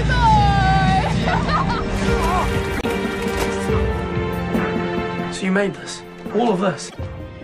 So you made this? All of this?